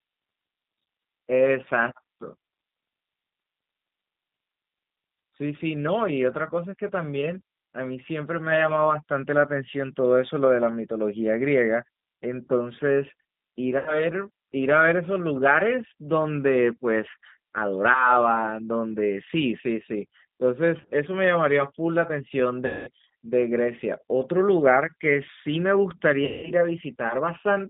exacto. Sí, sí, no, y otra cosa es que también a mí siempre me ha llamado bastante la atención todo eso, lo de la mitología griega. Entonces, ir ver, ir a ver esos lugares donde pues adoraban, donde sí, sí, sí. Entonces, eso me llamaría full la atención de Grecia. Otro lugar que sí me gustaría ir a visitar bastante